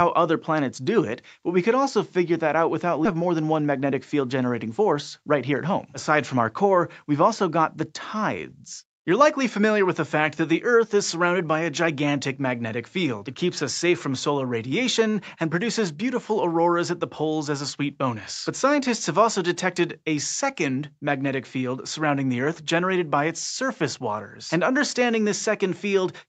how other planets do it, but we could also figure that out without have more than one magnetic field generating force right here at home. Aside from our core, we've also got the tides. You're likely familiar with the fact that the Earth is surrounded by a gigantic magnetic field. It keeps us safe from solar radiation and produces beautiful auroras at the poles as a sweet bonus. But scientists have also detected a second magnetic field surrounding the Earth generated by its surface waters. And understanding this second field